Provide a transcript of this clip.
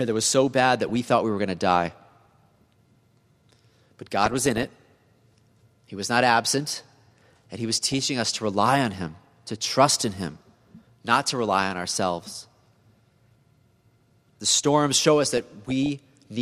here that was so bad that we thought we were going to die. But God was in it, He was not absent. And he was teaching us to rely on him, to trust in him, not to rely on ourselves. The storms show us that we